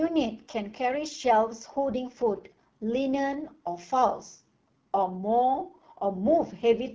unit can carry shelves holding food linen or files or moll or move